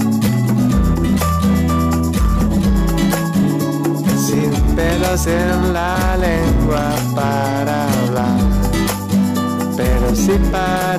Sin pelos en la lengua para hablar, pero sí para